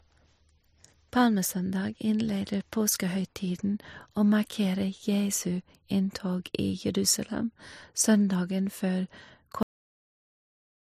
Palmesøndag innleder påskehøytiden og markerer Jesu inntog i Jerusalem søndagen før